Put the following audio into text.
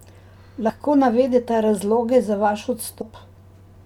Lahko navedeta razloge za vaš odstop?